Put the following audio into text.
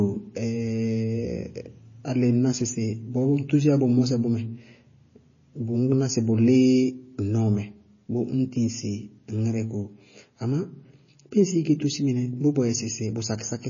álɩ ŋñná sɩsɩ bɔɔ bʋ tosíyá bʋ mɔsɛ bʋ mɛ bʋrʋ ŋñná sɩ bʋ lí ŋ nɔɔ mɛ, bʋʋ ññ tiŋsi ŋ ŋírɛ kóo. Amá ñŋ sɩ ŋñ gɛ ñ tósi mɩnɛ, bʋ bɔyɛ sɩ bʋ sakɩsákítɔ